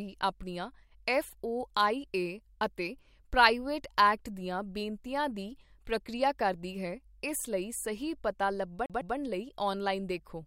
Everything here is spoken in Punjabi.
ਆਪਣੀਆਂ ਐੱਫ ਓ ਆਈ ਏ ਅਤੇ ਪ੍ਰਾਈਵੇਸੀ ਐਕਟ ਦੀਆਂ ਬੇਨਤੀਆਂ ਦੀ ਪ੍ਰਕਿਰਿਆ ਕਰਦੀ ਹੈ, ਇਸ ਲਈ ਸਹੀ ਪਤਾ ਲੱਭਣ ਲਈ ਔਨਲਾਈਨ ਦੇਖੋ।